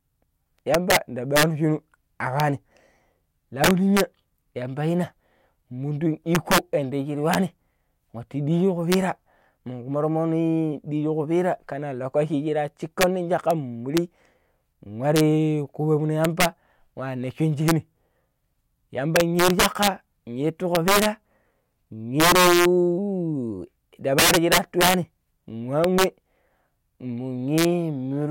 ﻿yamba di ɓano shunu akani lau ninya yamba yina mundun ikko yanda shir yuwani watu ɗiiji ti ku pira in kumu romoni ɗiiji kupira kanan lookachi ra chikko nin shakka nmuri warri kubam yamba wa nashom shigni yamban yiru shakka ittu kupira yiruuuuu dabara taatu yuwani nn wan wai mun ii mullu